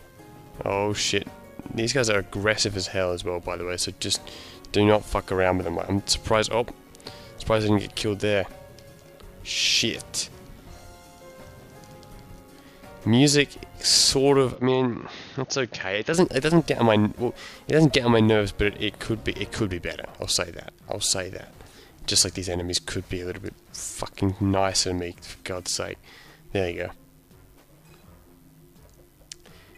Oh shit, these guys are aggressive as hell as well, by the way. So just do not fuck around with them. I'm surprised. Oh, surprised I didn't get killed there. Shit music sort of I mean it's okay it doesn't it doesn't get on my well, it doesn't get on my nerves but it, it, could be it could be better I'll say that I'll say that just like these enemies could be a little bit fucking nicer to me for God's sake there you go